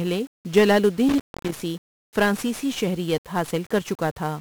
پہلے Jalal Uddin Altunisi فرانسیسی شہریت حاصل کر چکا تھا ۔